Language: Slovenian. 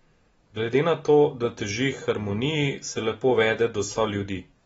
Glede na to, da teži k harmoniji, se lepo vede do soljudi.